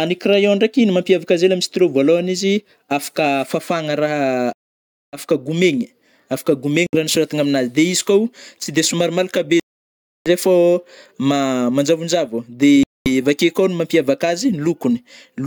Ny crayon ndraiky, ny mampiavaka azy hely am stylo vôlôhagny izy afaka fafagna ra afaka gomegny-afaka gomegny rah nisoratagna aminazy de izy kôho tsy de somary malaka be zay fô ma manjavonjavo, de vake kô ny mampiavaka azy, lokony-lokony